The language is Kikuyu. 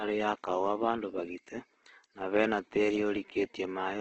ya kahũa handũ hagite na hena tĩri ũrikĩtie maĩĩ